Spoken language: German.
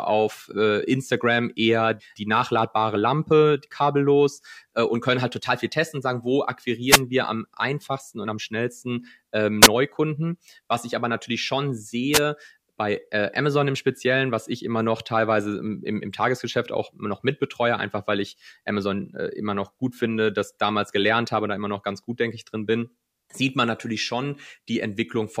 auf äh, Instagram eher die nachladbare Lampe kabellos äh, und können halt total viel testen und sagen, wo akquirieren wir am einfachsten und am schnellsten ähm, Neukunden. Was ich aber natürlich schon sehe, bei äh, Amazon im Speziellen, was ich immer noch teilweise im, im, im Tagesgeschäft auch immer noch mitbetreue, einfach weil ich Amazon äh, immer noch gut finde, das damals gelernt habe, da immer noch ganz gut, denke ich, drin bin, sieht man natürlich schon die Entwicklung